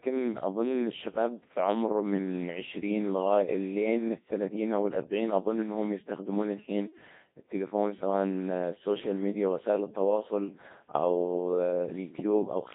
لكن أظن الشباب في عمره من عشرين لغايه -الين الثلاثين او الأربعين إنهم يستخدمون الحين التلفون سواءاً السوشيال ميديا وسائل التواصل او اليوتيوب او